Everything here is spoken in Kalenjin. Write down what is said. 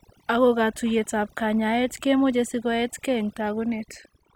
Ako katuiyetab kanyaayet keemoche sikoeetkeey en taakunet.